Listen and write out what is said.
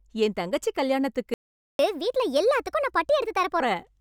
என் தங்கச்சி கல்யாணத்துக்கு வீட்ல எல்லாத்துக்கும் நான் பட்டு எடுத்துத் தரப் போறேன்.